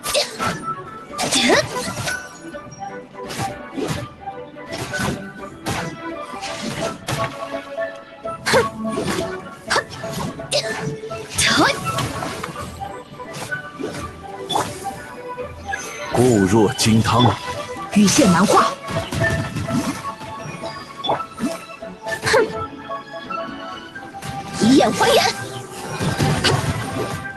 固若金汤，玉线难化。哼，以眼还眼。